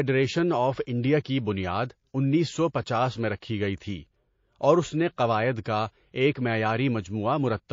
federation of India کی بنیاد انیس سو پنچاس میں رکھی گئی تھی، اور اس نے قواعد کا ایک معیاری مجموعہ مرتب